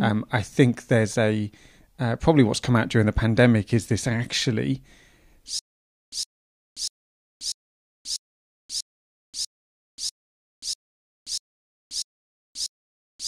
Um, I think there's a uh, probably what's come out during the pandemic is this actually important